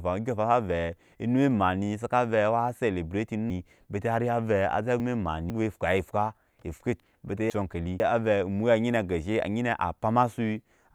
faŋ odyɔŋ afaŋ sa ve onume mat mi saka ve a salabrng numo mat ni bete hari a vɛ aze je vɛ fwa affwa fwe juɔ akeli bete ave muya anyi nne veze anyine